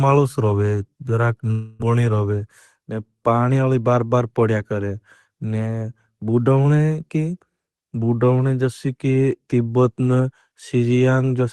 गर्मालो सर रोभे, बोनी रोभे, पानी अलि बार बार पड़े करें। बुदाउने जसी की तिबतन, सीजियांग